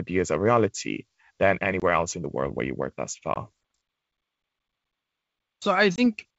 ideas are reality than anywhere else in the world where you work thus far? So I think